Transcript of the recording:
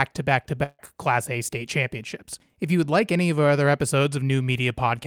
to back to back Class A state championships. If you would like any of our other episodes of New Media